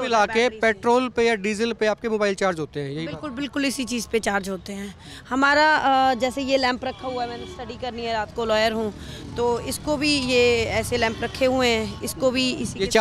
मिला के पेट्रोल पे या डीजल पे आपके मोबाइल चार्ज होते हैं यही बिल्कुल बिल्कुल इसी चीज़ पे चार्ज होते हैं हमारा जैसे ये लैंप रखा हुआ है मैंने स्टडी करनी है रात को लॉयर हूँ तो इसको भी ये ऐसे लैंप रखे हुए हैं इसको भी इसी ये